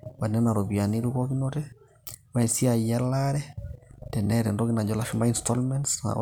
onena ropiyiani nirukokinote wesiai elaare teneeta entoki najo ilashumpa installments aa